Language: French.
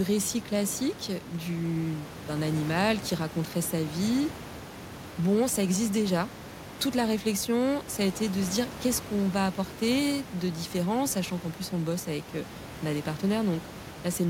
récit classique d'un animal qui raconterait sa vie. Bon, ça existe déjà. Toute la réflexion, ça a été de se dire qu'est-ce qu'on va apporter de différent, sachant qu'en plus on bosse avec, euh, on a des partenaires, donc là c'est le